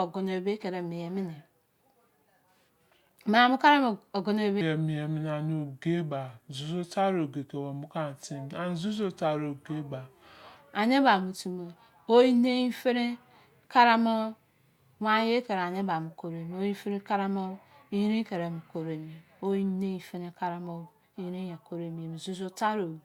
agono-owei bo ka mu mie mene, mamo kara mu agonowu be mie mene oge bei, joujou tari oge ko ami kon ten mone. ano joujou tori oge ba ani ba timi oyi-nei gini karamo wan ye ka amu ba mu koro emi jou jou tari oge